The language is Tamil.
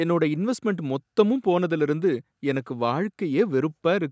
என்னோட இன்வெஸ்ட்மெண்ட் மொத்தமும் போனதுல இருந்து எனக்கு வாழ்க்கையே வெறுப்பா இருக்கு!